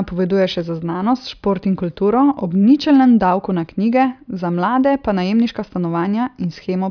napovedujejo še za znanost, šport in kulturo ob ničelnem davku na knjige, za mlade pa najemniška stanovanja in shemo